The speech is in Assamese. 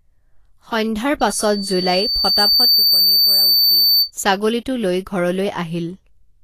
সন্ধ্যাৰ পাছত জোলাই ফটাফট টোপনিৰপৰা উঠি ছাগলীটো লৈ ঘৰলৈ আহিল